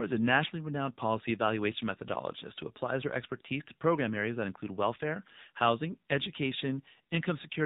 is a nationally renowned policy evaluation methodologist who applies her expertise to program areas that include welfare, housing, education, income security,